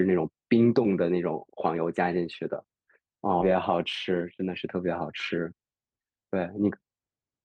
那种冰冻的那种黄油加进去的，哦，别好吃，真的是特别好吃。对，你